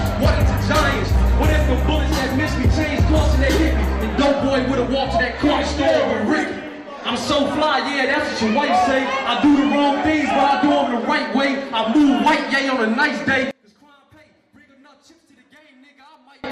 walk to that corner store with Rick. I'm so fly, yeah, that's what your wife say. I do the wrong things, but I do them the right way. I move white, yay, on a nice day, cause crime pay. Bring enough chips to the game, nigga, I might